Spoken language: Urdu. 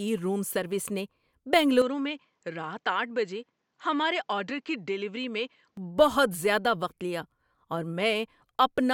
کی روم سروس نے بنگلورو میں رات آٹھ بجے ہمارے آرڈر کی ڈیلیوری میں بہت زیادہ وقت لیا، اور میں اپنا